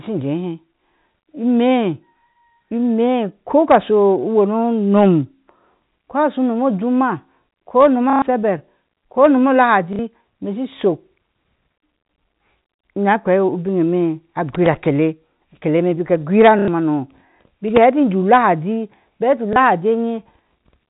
Shig jaber umreeh imeeh ko go sha u wano umon ko ga sho unom o ujummaa, ko unom asabar, ko unom lahadi ime shi isbuk in na kpea ubim emeeh a gwira a kele akele me bik a gwira unomhano bik inheti inlo uladi, bik hetu lahadi anyi